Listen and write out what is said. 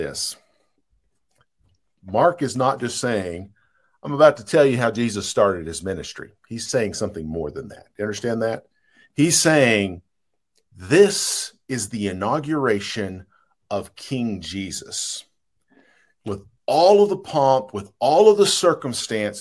this Mark is not just saying I'm about to tell you how Jesus started his ministry. He's saying something more than that. You understand that? He's saying, This is the inauguration of King Jesus with all of the pomp, with all of the circumstance